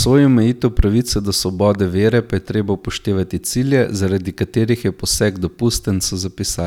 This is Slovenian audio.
presoji omejitev pravice do svobode vere pa je treba upoštevati cilje, zaradi katerih je poseg dopusten, so zapisali.